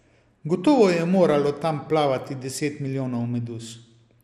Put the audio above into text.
Gotovo je moralo tam plavati deset milijonov meduz.